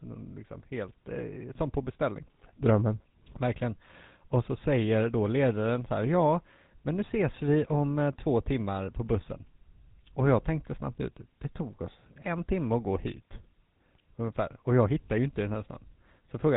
liksom helt, eh, som på beställning. Drömmen. Verkligen. Och så säger då ledaren så här, ja, men nu ses vi om eh, två timmar på bussen. Och jag tänkte snabbt ut, det tog oss en timme att gå hit. Ungefär. Och jag hittar ju inte den här stan. Så frågar